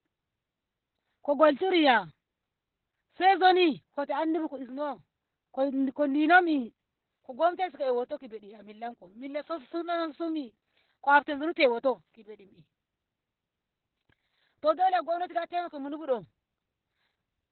kogulto riya sai zoni hoti andibu ko isno ko- ko dinom'i ko gomta yasi ko'e woto ki ɓeɗi a millanko, millasoso- sunamsumi ko hfta zuni te woto ki ɓsɗime to dole saina gobnati na taimaka munibu do?